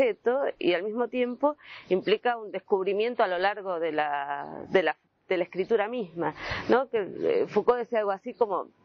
sujeto y al mismo tiempo implica un descubrimiento a lo largo de la, escritura misma. Eh, Foucault decía algo así como